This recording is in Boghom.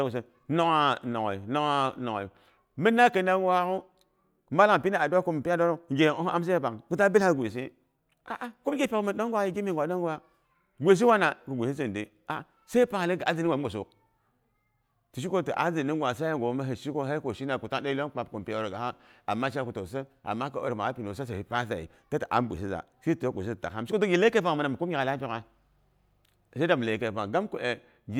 mi shenako nongha? Nonghe. Munna kirina gwaak'ghu mallam pini adu'a ko mipi adua na wu, nghe'o amsi a yepang kwo ta bilha gwisi a'a kum nghe pyok min ɗong gwaak a ye gimis ngwa ɗong gwaak gwisi wana? Ko gwisi zindi, sai ti pang leita ko niga ati zindi pang mi ngosuk? Ti shiko ti'a zindi ngwa sa'ingwu tang dei lyong kpab ko mi pi aure gaha, mi ha shega ko ma pinung ko sa hipi pasaye, ta tiami gwisiza. Misheko toh gi leikaei pang mina mi kum nya'ala. sai da mi lei keipang, gani ku e, ghe